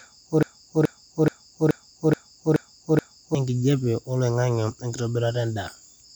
ore enkijape oloingangi oo enkitobirata endaa